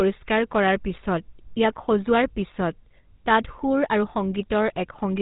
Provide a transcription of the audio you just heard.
পৰিষ্কাৰ কৰাৰ পিছত, ইয়াক সজোৱাৰ পিছত, তাত, সুৰ আৰু সংগীতৰ এক